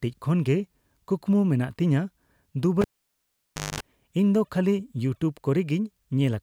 ᱠᱷᱚᱱ ᱜᱮ ᱠᱩᱠᱢᱩ ᱢᱮᱱᱟᱜ ᱛᱤᱧᱟᱹ ᱫᱩᱵᱟᱭ ᱾ᱤᱧ ᱫᱚ ᱠᱷᱟᱞᱤ ᱤᱭᱩᱴᱩᱵᱽ ᱠᱚᱨᱮᱜᱮᱧ ᱧᱮᱞ